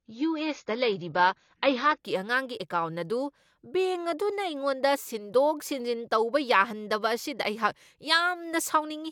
ꯌꯨ.ꯑꯦꯁ.ꯇ ꯂꯩꯔꯤꯕ ꯑꯩꯍꯥꯛꯀꯤ ꯑꯉꯥꯡꯒꯤ ꯑꯦꯀꯥꯎꯟꯠ ꯑꯗꯨ ꯕꯦꯡꯛ ꯑꯗꯨꯅ ꯑꯩꯉꯣꯟꯗ ꯁꯤꯟꯗꯣꯛ ꯁꯤꯟꯖꯤꯟ ꯇꯧꯕ ꯌꯥꯍꯟꯗꯕ ꯑꯁꯤꯗ ꯑꯩꯍꯥꯛ ꯌꯥꯝꯅ ꯁꯥꯎꯅꯤꯡꯢ꯫